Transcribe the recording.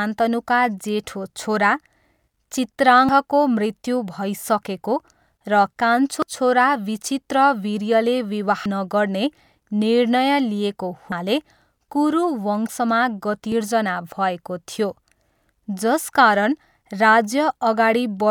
शान्तनुका जेठो छोरा चित्राङ्ढको मृत्यु भइसकेको र कान्छो छोरा विचित्रवीर्यले विवाह नगर्ने निर्णय लिएको हुनाले कुरु वंशमा गतिरोध सृजना भएको थियो जसकारण राज्य अगाडि